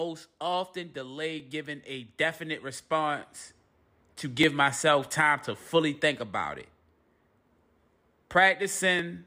most often delay giving a definite response to give myself time to fully think about it. Practicing